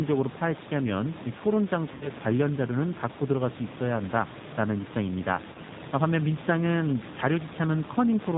파헤치려면 이 토론 장소에 관련 자료는 갖고 들어갈 수 있어야 한다라는 입장입니다. 아, 반면 민주당은 자료 지참은 커닝